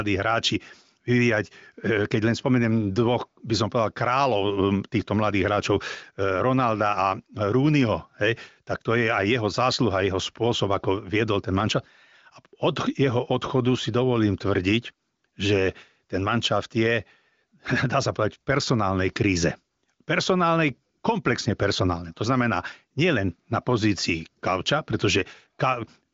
mladí hráči vyvíjať, eh, keď len spomeniem dvoch, by som povedal, kráľov ehm, týchto mladých hráčov, eh, Ronalda a Rúniho, hej, tak to je aj jeho zásluha, jeho spôsob, ako viedol ten manča od jeho odchodu si dovolím tvrdiť, že ten manšaft je, dá sa povedať, v personálnej kríze. Personálnej, komplexne personálne. To znamená, nielen na pozícii kauča, pretože ka, e,